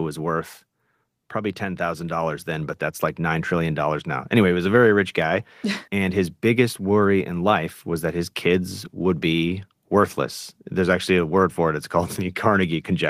was worth probably $10,000 then, but that's like $9 trillion now. Anyway, he was a very rich guy. and his biggest worry in life was that his kids would be worthless. There's actually a word for it. It's called the Carnegie